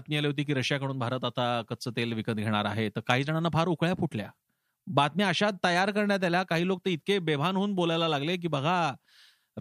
बातमी आली होती की रशियाकडून भारत आता कच्चं तेल विकत घेणार आहे तर काही जणांना फार उकळ्या फुटल्या बातम्या अशा तयार करण्यात आल्या काही लोक तर इतके बेभान होऊन बोलायला लागले की बघा